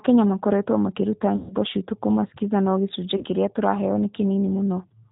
Akenya ma koretwo makĩruta nyĩbociitũ kuma skiza no gĩcunje kĩria tũraheo nĩ kĩnini muno.